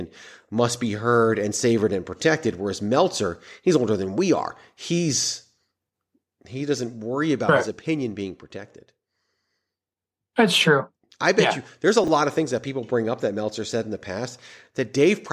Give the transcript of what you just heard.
must be heard and savored and protected, whereas Meltzer, he's older than we are. He's he doesn't worry about his opinion being protected. That's true. I bet yeah. you there's a lot of things that people bring up that Meltzer said in the past that Dave